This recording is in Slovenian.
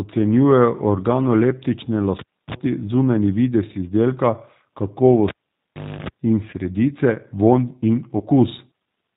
Ocenjujejo organoleptične lastnosti, zunanji videz izdelka, kakovost in sredice, vonj in okus.